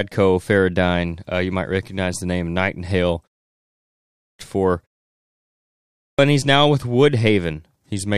Pradco, Feradyne. Uh, you might recognize the name Knight & Hale, for And he's now with Woodhaven. He's